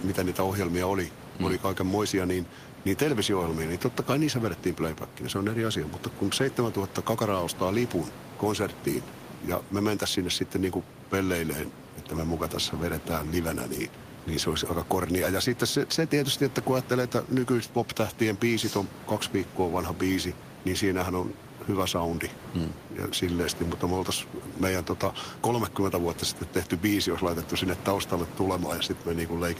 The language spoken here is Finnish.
mitä niitä ohjelmia oli. Mm. Oli kaikenmoisia, niin, niin televisio-ohjelmia, niin totta kai niissä vedettiin playbackina. Se on eri asia, mutta kun 7000 kakaraa ostaa lipun konserttiin ja me mentäisiin sinne sitten niin kuin pelleilleen, että me muka tässä vedetään livenä, niin, niin se olisi aika kornia. Ja sitten se, se tietysti, että kun ajattelee, että nykyiset pop-tähtien biisit on kaksi viikkoa vanha biisi, niin siinähän on hyvä soundi mm. ja silleesti, mutta me oltaisiin meidän tota 30 vuotta sitten tehty biisi, jos laitettu sinne taustalle tulemaan ja sitten me niinku